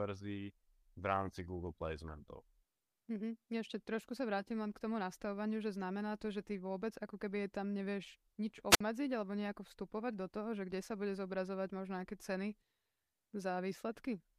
konverzií v rámci Google Placementov. Mm-hmm. Ja ešte trošku sa vrátim len k tomu nastavovaniu, že znamená to, že ty vôbec ako keby tam nevieš nič obmedziť alebo nejako vstupovať do toho, že kde sa bude zobrazovať možno nejaké ceny za výsledky?